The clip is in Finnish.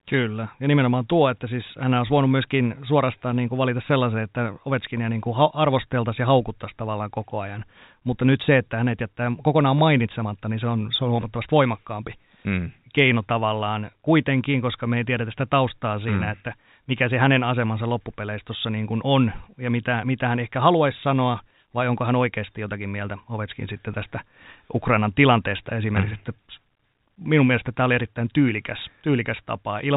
Kyllä, ja nimenomaan tuo, että siis hän olisi voinut myöskin suorastaan niin kuin valita sellaisen, että Ovechkinia niin kuin arvosteltaisiin ja haukuttaisiin tavallaan koko ajan. Mutta nyt se, että hänet jättää kokonaan mainitsematta, niin se on, se on huomattavasti voimakkaampi mm. keino tavallaan kuitenkin, koska me ei tiedetä sitä taustaa siinä, mm. että mikä se hänen asemansa loppupeleistossa niin kuin on ja mitä, mitä hän ehkä haluaisi sanoa, vai onko hän oikeasti jotakin mieltä Ovechkin sitten tästä Ukrainan tilanteesta esimerkiksi, mm. että minun mielestä tämä oli erittäin tyylikäs, tyylikäs tapa,